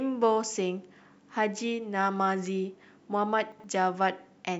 Lim Bo Seng Haji Namazie Mohd Javad and